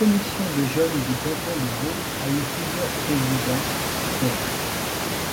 Commission de jeunes du canton de Vaud a eu plusieurs Président-e-s.